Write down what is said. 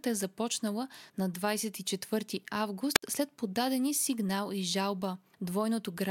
е започнала на 24 август след подадени сигнал и жалба двойното